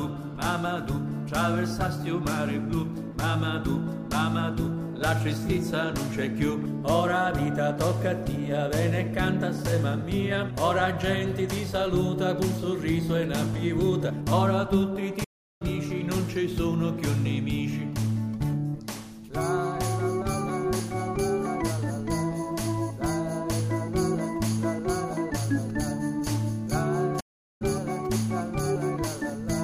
Mamadou, traversasti un mare blu. Mamadou, Mamadou, la tristezza non c'è più. Ora vita tocca a te, vene canta se a mia. Ora gente ti saluta con un sorriso e una bevuta. Ora tutti i amici non ci sono più nemici. La